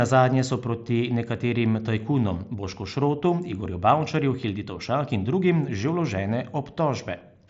nazadnje so proti nekaterim tajkunom, Bošku Šrotu, Igorju Bavčarju, Hildi Tovšak in drugim, že vložene obtožbe.